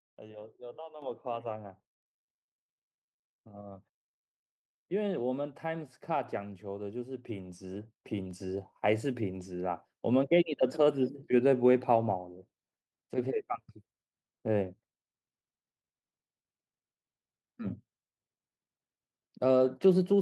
有有到那么夸张啊？嗯，因为我们 Times Car 讲求的就是品质，品质还是品质啊。我们给你的车子是绝对不会抛锚的，这可以放。对，嗯，呃，就是租